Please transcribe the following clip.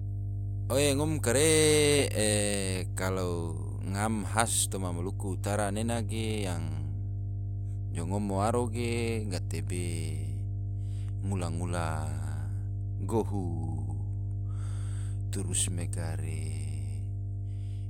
Oe ngom kare re kalo ngam khas toma maluku utara nena ge yang jo ngom waro ge, gatebe ngula-ngula, gohu, trus mega re